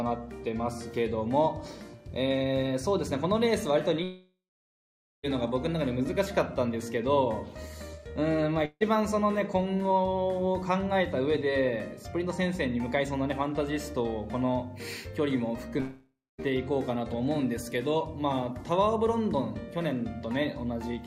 なってますけども、えー、そうですねこのレース割と人うのが僕の中で難しかったんですけどうんまあ、番その、ね、今後を考えた上でスプリント戦線に向かいその、ね、ファンタジストをこの距離も含ていこうかなと思うんですけど、まあ、タワー・オブ・ロンドン去年と、ね、同じ